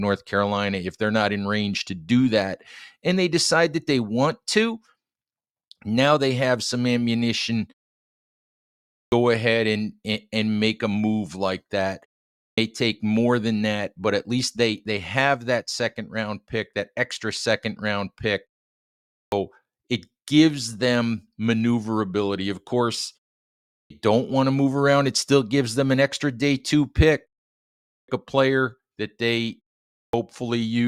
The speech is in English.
North Carolina, if they're not in range to do that, and they decide that they want to, now they have some ammunition go ahead and and make a move like that. You may take more than that, but at least they they have that second round pick, that extra second round pick. So it gives them maneuverability. Of course, don't want to move around, it still gives them an extra day two pick a player that they hopefully use